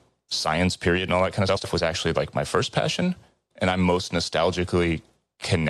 science period and all that kind of stuff was actually like my first passion and i'm most nostalgically